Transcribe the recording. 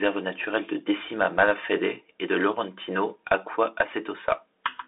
réserves naturelles de Decima Malafede et Laurentino-Acqua Acetosa.